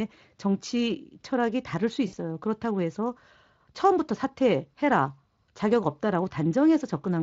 정치 철학이 다를 수 있어요. 그렇다고 해서 처음부터 사퇴해라. 자격 없다라고 단정해서 접근한